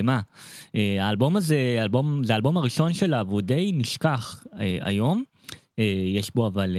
אה, האלבום הזה, אלבום, זה האלבום הראשון שלה והוא די נשכח אה, היום. אה, יש בו אבל